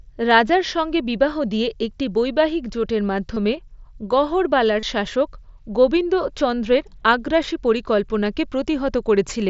রাজার সঙ্গে বিবাহ দিয়ে একটি বৈবাহিক জোটের মাধ্যমে গহড়বালার শাসক গোবিন্দচন্দ্রের আগ্রাসী পরিকল্পনাকে প্রতিহত করেছিলেন।